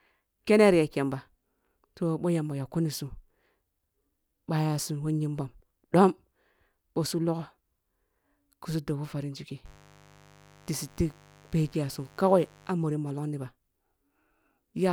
kene re ya ken ba toh ъo yamba yakkun sum, ъayasum wo yinbam dom ъo su logo su su dob wo farin chiki ɗisu tig bege yasum kawai a muri mollong ɗi ba,